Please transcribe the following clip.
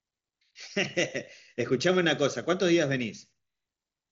Escuchame una cosa, ¿cuántos días venís?